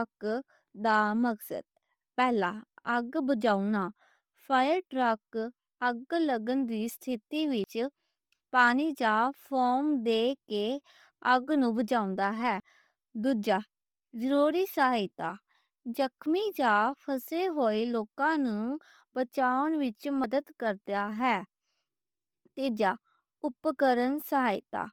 دا مقصد پہلا آگ بجھاؤنا، فائر ٹرک آگ لگن دی حالت وچ پانی یا فوم دے کے آگ نوں بجھاؤنا ہے۔ دوجا، ضروری سہائتا، زخمی یا پھسے ہوئیاں نوں بچاؤنا وچ مدد کردا ہے۔ تیجا، اوزار سہائتا،